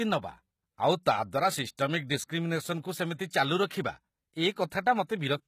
ନବା, ଆଉ ତା' ଦ୍ୱାରା ସିଷ୍ଟମିକ୍ ଡିସ୍କ୍ରିମିନେସନକୁ ସେମିତି ଚାଲୁରଖିବା, ଏ କଥାଟା ମତେ ବିରକ୍ତ